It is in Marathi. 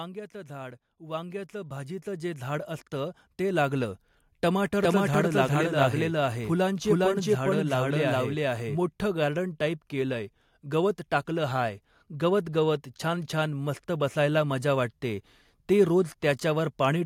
वांग्याचं झाड वांग्याचं भाजीचं जे झाड असतं ते लागलं, टमाटरचं झाड लागलेलं आहे, फुलांचे पण झाडं लावले आहे, मोठ्ठं गार्डन टाईप केलंय, गवत टाकलं हाय, गवतगवत छानछान मस्त बसायला मजा वाटते, ते रोज त्याच्यावर पाणी